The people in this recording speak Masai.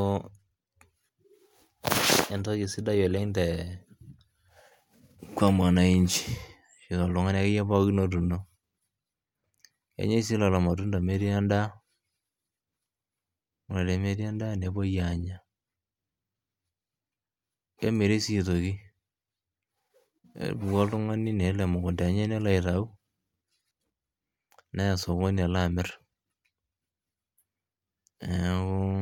entoki sidai oleng kwa mwananchi te ltungani ake iye pookin otuuno, enyai sii lelo lmatundani aitaa endaa, naa tenemetii endaa nepoi aanya ,kemiri sii aitoki epuku oltungani nelo mkunta enye nelo aiatu neeya esokoni alo amirr, naaku